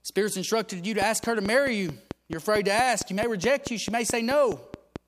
The Spirit's instructed you to ask her to marry you. You're afraid to ask. You may reject you. She may say no.